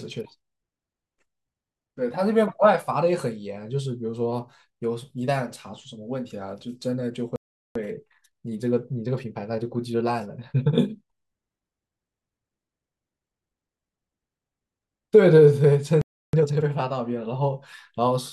实确实，对，他这边国外罚的也很严，就是比如说有一旦查出什么问题啊，就真的就会你这个你这个品牌那就估计就烂了，对对对，真就真就被发到边了然后然后